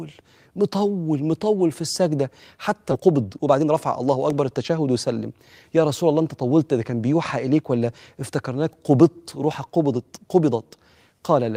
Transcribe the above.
مطول مطول في السجده حتى قبض وبعدين رفع الله اكبر التشهد وسلم يا رسول الله انت طولت ده كان بيوحى اليك ولا افتكرناك قبضت روحك قبضت قبضت قال لا